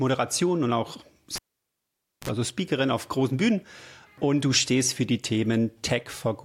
Tech-Moderation und auch also Speakerin auf großen Bühnen und du stehst für die Themen Tech for